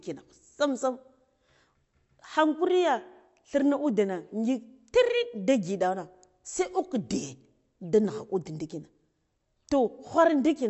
ndikina sam sam hankuriye thirne udena ngila nagh udeh dikina toh ghwari dikina